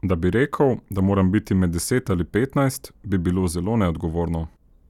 Da bi rekel, da moram biti med deset ali petnajst, bi bilo zelo neodgovorno.